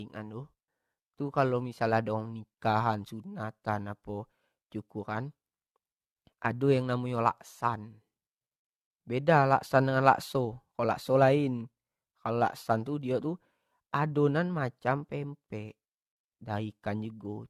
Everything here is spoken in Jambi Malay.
an itu, kalo missal nyo ado orang nikah, sunatan atau apo syukuran ado yang namo nyo laksan beda lakasn dengan lakso, kalo lakso lain, kalo laksan tu dio tu adonan macam pempek, dari ikan jugo